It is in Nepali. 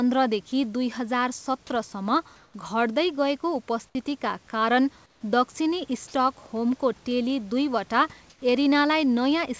पन्ध्रदेखि दुई हजार सत्रसम्म घट्दै गएको उपस्थितिका कारण दक्षिणी स्टकहोमको टेली दुईवटा एरिनालाई नयाँ